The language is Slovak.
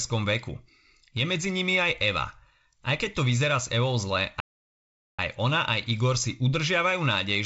veku – je medzi nimi aj Eva. Aj keď to vyzerá s Evou zle, aj ona aj Igor si udržiavajú nádej,